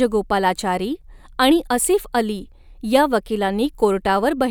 राजगोपालाचारी आणि असिफअली या वकीलांनी कोर्टावर